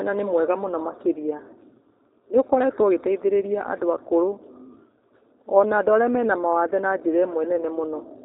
na nĩmwega mũno makĩria, nĩũkoretwo ũgĩteithĩrĩria andũ akũrũ ona andũ arĩa mena mawathe na njĩra imwe nene mũno.